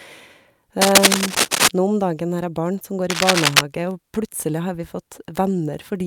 Nå om dagen har jeg barn som går i barnehage, og plutselig har vi fått venner fordi